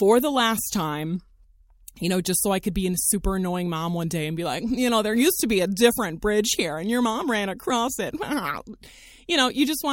for the last time you know, just so I could be a super annoying mom one day and be like, you know, there used to be a different bridge here and your mom ran across it. you know, you just want